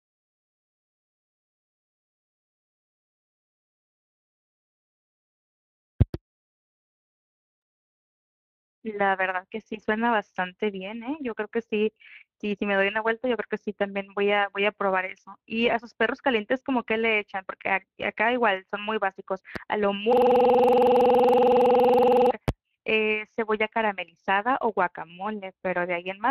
La verdad que sí suena bastante bien, ¿eh? Yo creo que sí, sí, si me doy una vuelta, yo creo que sí también voy a, voy a probar eso. Y a sus perros calientes, ¿como que le echan? Porque ac- acá igual son muy básicos. A lo mucho, echar es cebolla caramelizada o guacamole, pero de ahí en más